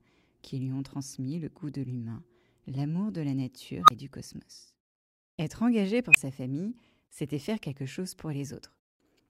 qui lui ont transmis le goût de l'humain, l'amour de la nature et du cosmos. Être engagé pour sa famille, c'était faire quelque chose pour les autres.